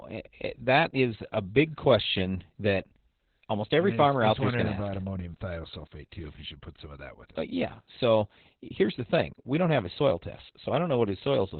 it, eh, it, eh, that is a big question that almost every farmer out there is going to ask. about ammonium thiosulfate too. If you should put some of that with it. Uh, yeah. So here's the thing: we don't have a soil test, so I don't know what his soils